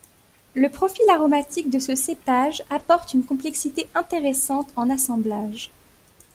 Le profil aromatique de ce cépage apporte une complexité intéressante en assemblages.